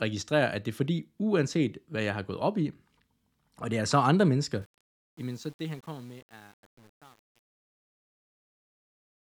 registrere, at det er fordi, uanset hvad jeg har gået op i, og det er så andre mennesker, jamen så det han kommer med er, er kommentar omkring, hvordan at det, det er lidt noget vrøvl, og han tager lidt